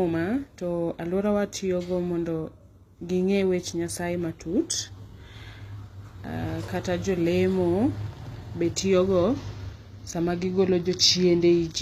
muma to aluora watiyo go mondo ginge weche nyasaye matut, kata jolemo bende tiyo go sama gi golo jochiende e